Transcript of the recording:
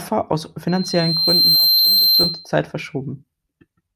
Dörfer aus finanziellen Gründen auf unbestimmte Zeit verschoben.